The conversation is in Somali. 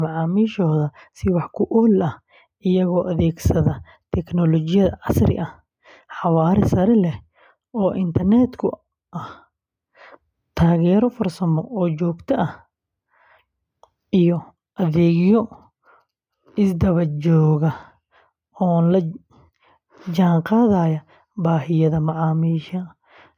macaamiishooda si wax ku ool ah iyagoo adeegsada tiknoolajiyad casri ah, xawaare sare leh oo internet ah, taageero farsamo oo joogto ah, iyo adeegyo isdaba joog ah oo la jaan qaadaya baahiyaha macaamiisha,